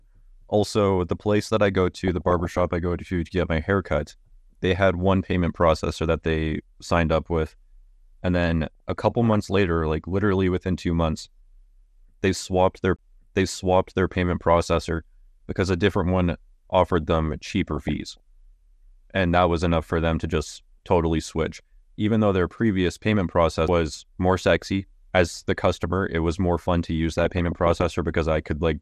Also, the place that I go to, the barbershop I go to to get my hair cut, they had one payment processor that they signed up with. And then a couple months later, like literally within two months, they swapped their payment processor because a different one offered them cheaper fees. And that was enough for them to just totally switch. Even though their previous payment processor was more sexy as the customer, it was more fun to use that payment processor because I could like